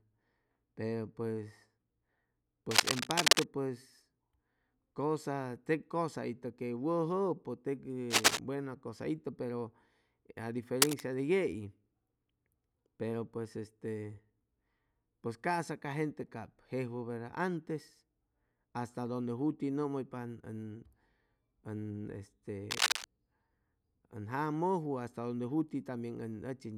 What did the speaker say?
pero pues pues en parte pues cosa teg cosa itʉ que wʉjʉpʉ teg que buena cosa itʉ pero a diferencia de yei pero pues este pues ca'sa ca gente cap jejwʉ verda antes hasta donde juti nʉmʉypa ʉn ʉn este ʉn jamʉjwʉ ʉ hasta donde juti tambien ʉchi ʉn